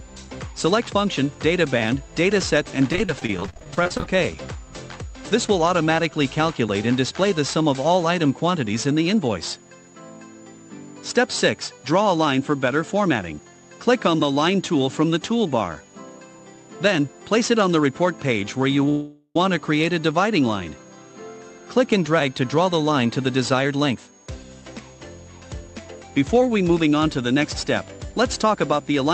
Select Function, Data Band, Data Set and Data Field, press OK. This will automatically calculate and display the sum of all item quantities in the invoice. Step 6. Draw a line for better formatting. Click on the Line tool from the toolbar. Then, place it on the report page where you want to create a dividing line. Click and drag to draw the line to the desired length. Before we moving on to the next step, let's talk about the